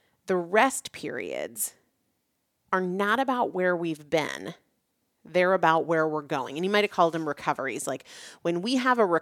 the rest periods are not about where we've been. They're about where we're going. And you might have called them recoveries. Like when we have a